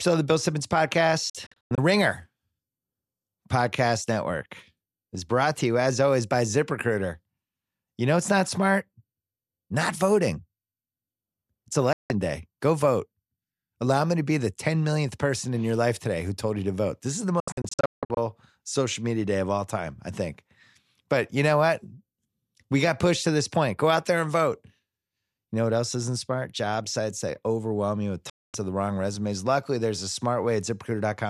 of the Bill Simmons Podcast on the Ringer Podcast Network is brought to you, as always, by ZipRecruiter. You know, it's not smart, not voting. It's election day. Go vote. Allow me to be the 10 millionth person in your life today who told you to vote. This is the most insufferable social media day of all time, I think. But you know what? We got pushed to this point. Go out there and vote. You know what else isn't smart? Job sites that overwhelm you with tons of the wrong resumes. Luckily, there's a smart way at ziprecruiter.com